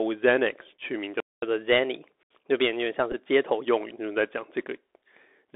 物 Xanax 取名叫做 Zanny，就变得有点像是街头用语，就是在讲这个